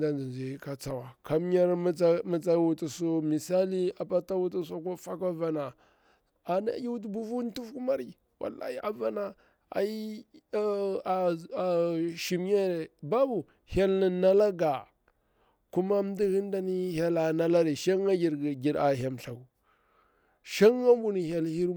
nɗa nzinzi ka tsawa, kam nyar ma tak wutisu misali apa ta wuti su akwa faku avana, ana iwuti buhu tufkumari, ai avana ai a shim nayare, babu hyel ni nalanga kuma mdi ngindani hyel a narari, shengagiri gir a hemthaku, shangnaburu hyel hir